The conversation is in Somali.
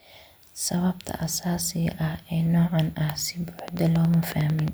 Sababta asaasiga ah ee noocaan ah si buuxda looma fahmin.